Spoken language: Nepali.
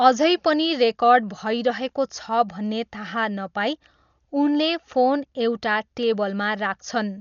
अझै पनि रेकर्ड भइरहेको छ भन्ने थाहा नपाई उनले फोन एउटा टेबलमा राख्छन्।